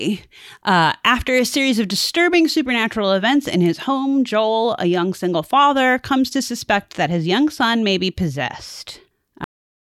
Uh, after a series of disturbing supernatural events in his home, Joel, a young single father, comes to suspect that his young son may be possessed. like